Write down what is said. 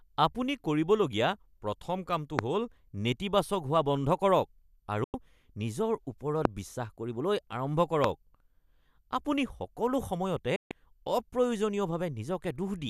আপুনি কৰিবলগীয়া প্ৰথম কামটো হ’ল নেতিবাচক হোৱা বন্ধ কৰক আৰু নিজৰ ওপৰত বিশ্বাস কৰিবলৈ আৰম্ভ কৰক। আপুনি সকলো সময়তে অপ্ৰয়োজনীয়ভাৱে নিজকে দোষ